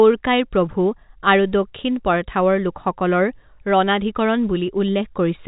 কোৰকাইৰ প্ৰভু আৰু দক্ষিণ পৰঠাৱৰ লোকসকলৰ ৰণাধিকৰণ বুলি উল্লেখ কৰিছে।